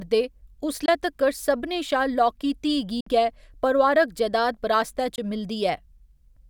करदे, उसले तक्कर सभनें शा लौह्‌‌‌की धीऽ गी गै परोआरक जैदाद बरासतै च मिलदी ऐ।